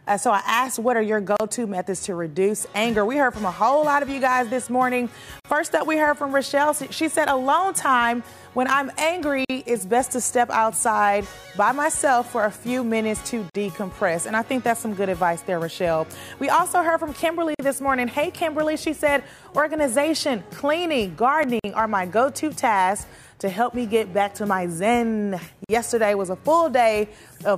Uh, so I asked, what are your go to methods to reduce anger? We heard from a whole lot of you guys this morning. First up, we heard from Rochelle. She said, alone time when I'm angry, it's best to step outside by myself for a few minutes to decompress. And I think that's some good advice there, Rochelle. We also heard from Kimberly this morning. Hey, Kimberly, she said, organization, cleaning, gardening are my go to tasks to help me get back to my zen. Yesterday was a full day of